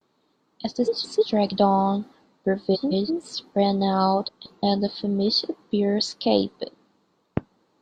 As the siege dragged on, provisions ran out and the famished bear escaped.